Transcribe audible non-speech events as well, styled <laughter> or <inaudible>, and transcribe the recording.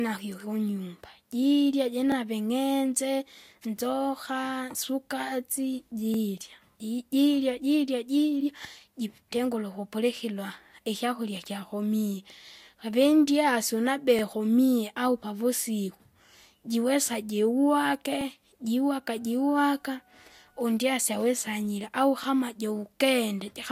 nakyo kunyumba, jiirya jinave ng'enze, nzoka, nsukasi jiirya. Ji- jiirya jirya jirya, jipitengure ukupulikirwa ikyakurya kyakumie, avindiasi unabeo komie, au pavusiku. Jiwesa jiuwake, jiuwaka jiuwaka, <noise> undyasi awesa anyira, au kama jiukende